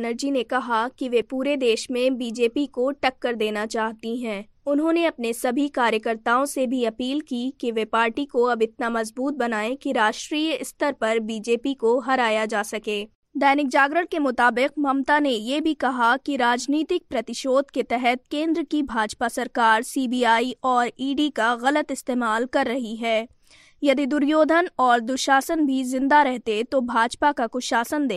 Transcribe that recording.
बनर्जी ने कहा कि वे पूरे देश में बीजेपी को टक्कर देना चाहती हैं उन्होंने अपने सभी कार्यकर्ताओं से भी अपील की कि वे पार्टी को अब इतना मजबूत बनाएं कि राष्ट्रीय स्तर पर बीजेपी को हराया जा सके दैनिक जागरण के मुताबिक ममता ने ये भी कहा कि राजनीतिक प्रतिशोध के तहत केंद्र की भाजपा सरकार सीबीआई और ईडी का गलत इस्तेमाल कर रही है यदि दुर्योधन और दुशासन भी जिंदा रहते तो भाजपा का कुशासन